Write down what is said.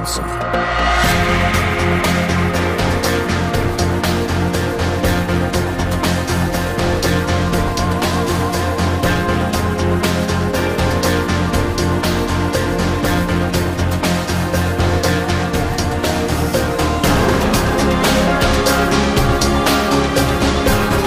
answer.